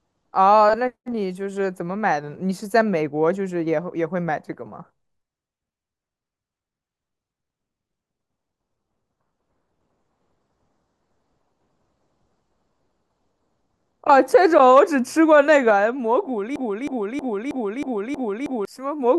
哦，那你就是怎么买的？你是在美国，就是也会也会买这个吗？哦，这种我只吃过那个蘑菇粒，什么蘑